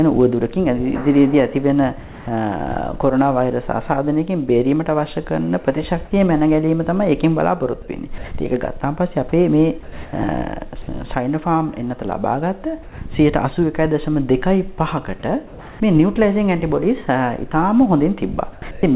උවදුරකින් ඉදිරියේදී ඇතිවෙන කොරනා වෛරස ආසාදනයකින් බේරීමට අවශ්‍ය කරන ප්‍රතිශක්තිය මැන ගැලීම තමයි එකින් බලාපොරොත්තු වෙන්නේ. ඒක ගත්තාන් පස්සේ අපේ මේ සයිනෆාම් එන්නත ලබාගත්ත 81.2%කට මේ නියුට්‍රලයිසින් ඇන්ටිබොඩීස් ඉතාම හොඳින් තිබ්බා. ඉතින්